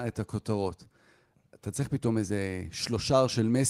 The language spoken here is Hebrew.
את הכותרות. אתה צריך פתאום איזה שלושר של מסי